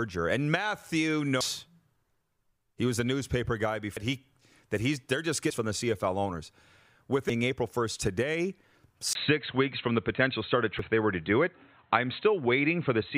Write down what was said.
merger. And Matthew knows he was a newspaper guy before he that he's they're just getting from the CFL owners. With this being April 1st today, 6 weeks from the potential start of training if they were to do it, I'm still waiting for the